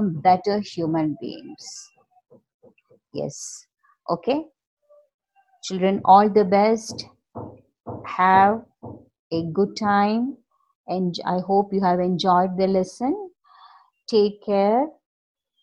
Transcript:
better human beings yes okay children all the best have a good time and i hope you have enjoyed the lesson take care